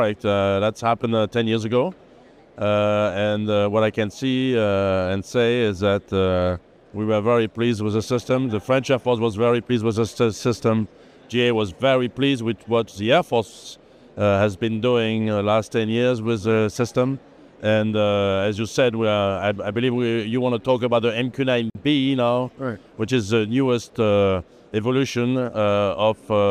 correct. Uh, that's happened uh, 10 years ago. Uh, and uh, what I can see uh, and say is that uh, we were very pleased with the system. The French Air Force was very pleased with the system. GA was very pleased with what the Air Force has been doing last 10 years with the system. And uh, as you said, we are, I, I, believe we, you want to talk about the MQ9B now, right. which is the newest uh, evolution uh, of,